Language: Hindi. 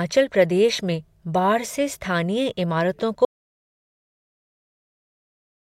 प्रदेश में बाढ़ से स्थानीय इमारतों को बेहद